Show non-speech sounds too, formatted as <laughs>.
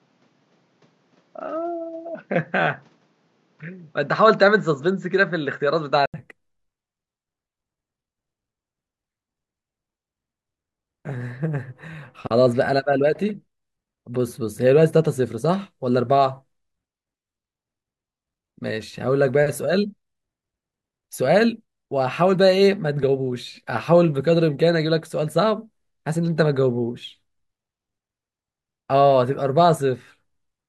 آه. <laughs> ما انت حاول تعمل سسبنس كده في الاختيارات بتاعتك <laughs> خلاص بقى انا بقى دلوقتي بص بص هي دلوقتي 3 0 صح ولا 4 ماشي هقول لك بقى سؤال سؤال وهحاول بقى ايه ما تجاوبوش هحاول بقدر الامكان اجيب لك سؤال صعب حاسس ان انت ما تجاوبوش اه تبقى 4 0